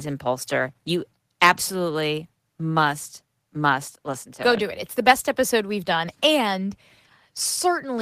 pollster, you absolutely must must listen to Go it. Go do it. It's the best episode we've done, and certainly